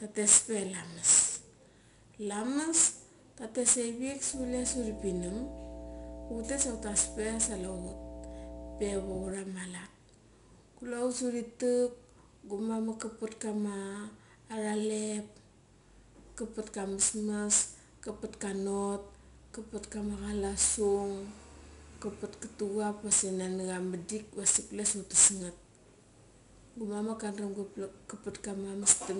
Tha thes pe ia lamas. Lamas tha tet sa irik, sa kule sa uri pinam, utet sa utas pe va urama lat. Kule ut sa uri tak, guma mak ka pat kama ara lep, kapat kama mas mas, kapat ka not, kapat kama chalasung, kapat ka thucap vasa nani kama madik vasik kule diwa utes ngat. Gumamak kadaram ka pat kama mestam